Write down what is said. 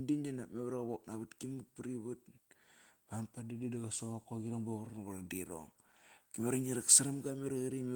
dandan dinak memar ive qawok naa avatki mak pari vat. Nakt pa dangdang do qa su aqokoqirong ba varvar dirong. Memar iva ngirak saram-ga memar i qari